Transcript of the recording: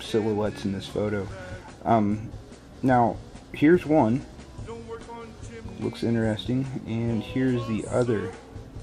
silhouettes in this photo. Um, now, here's one. Looks interesting. And here's the other